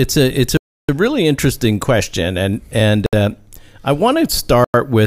it's a it's a really interesting question, and and uh, I want to start with